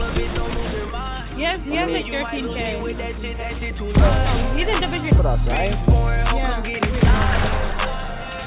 Yes, he has like 13k. He's did division. For us, right?